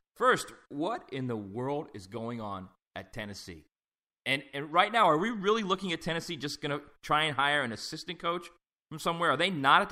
First, what in the world is going on at Tennessee? And and right now, are we really looking at Tennessee just going to try and hire an assistant coach from somewhere? Are they not at